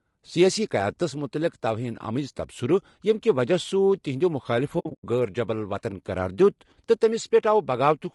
سیٲسی قیادتس متعلق توہین آمیز تَبصُرٕ ییٚمہِ کہ وجہ سُہ تہنٛدٮ۪و مُخٲلِفو غیر حبل وطن قرار دِیت، تہٕ تٔمِس پٮ۪ٹھ آو بغاوتُک